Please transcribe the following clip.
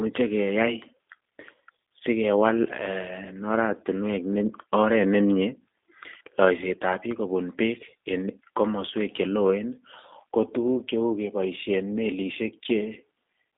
keyaai sigewaal eeh oratinweek nemyee oreet nemnyee loiseet ab biik beek en komosweek cheloeen ko tuguk cheuu keboisheen melisheek che,